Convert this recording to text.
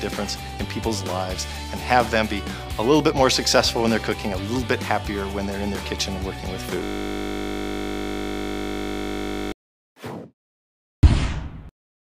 difference in people's lives and have them be a little bit more successful when they're cooking, a little bit happier when they're in their kitchen working with food.